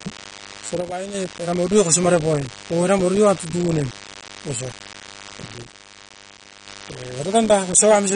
surapai noit eram udiot kosimari poi, oiram ori'a tutu ounim oisa. E era pan dan oso uamisin